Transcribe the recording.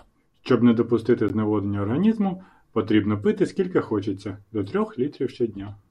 Щоб не допустити зневоднення організму, потрібно пити скільки хочеться – до трьох літрів щодня